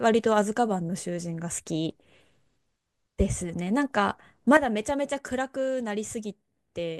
割とアズカバンの囚人が好きですね。なんか、まだめちゃめちゃ暗くなりすぎて